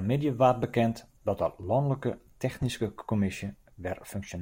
'e middei waard bekend dat de lanlike technyske kommisje wer